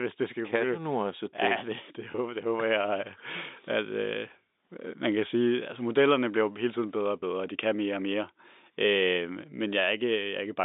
hvis det skal Kan du nu også det? Ja, det, det, håber, det håber jeg, at, at øh, man kan sige, altså modellerne bliver hele tiden bedre og bedre, og de kan mere og mere. Øh, men jeg er, ikke, jeg er ikke